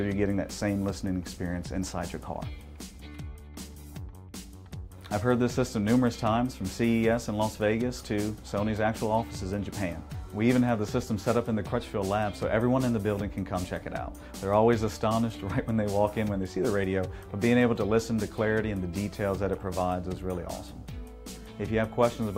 you're getting that same listening experience inside your car. I've heard this system numerous times from CES in Las Vegas to Sony's actual offices in Japan. We even have the system set up in the Crutchfield lab so everyone in the building can come check it out. They're always astonished right when they walk in when they see the radio, but being able to listen to clarity and the details that it provides is really awesome. If you have questions